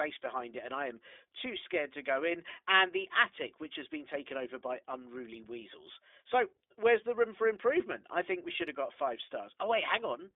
behind it, and I am too scared to go in. And the attic, which has been taken taken over by unruly weasels. So, where's the room for improvement? I think we should have got five stars. Oh, wait, hang on.